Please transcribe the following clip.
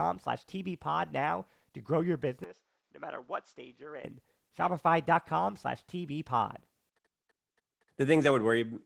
slash TBPod now to grow your business no matter what stage you're in. Shopify.com slash TBPod. The things that would worry